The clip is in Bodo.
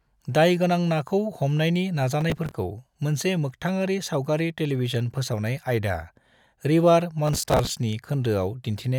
दाय गोनां नाखौ हमानायनि नाजानायफोरखौ मोनसे मोखथाङारि सावगारि टेलीविजन फोसावनाय आयदा, रिवार मन्स्टार्सनि खोन्दोआव दिन्थिनाय